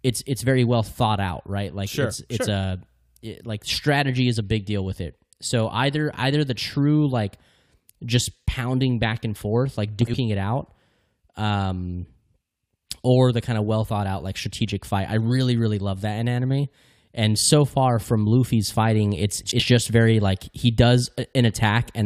it's it's very well thought out, right? Like sure, it's it's sure. a it, like strategy is a big deal with it. So either either the true like just pounding back and forth, like duking it out, um, or the kind of well thought out like strategic fight. I really really love that in anime. And so far from Luffy's fighting, it's it's just very like he does an attack and